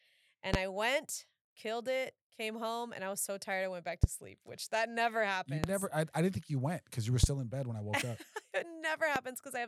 And I went, killed it, came home, and I was so tired I went back to sleep, which that never happens. never, I, I didn't think you went because you were still in bed when I woke up. it never happens because I have